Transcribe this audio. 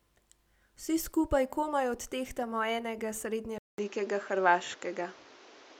Vsi skupaj komaj odtehtamo enega srednje velikega hrvaškega.